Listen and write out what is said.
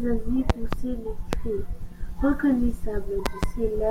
Zazie pousser les cris reconnaissables du célèbre